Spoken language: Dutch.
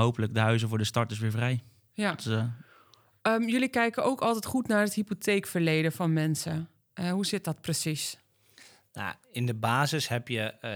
hopelijk de huizen voor de starters weer vrij. Ja. Ehm, jullie kijken ook altijd goed naar het hypotheekverleden van mensen. hoe zit dat precies? Nou, in de basis heb je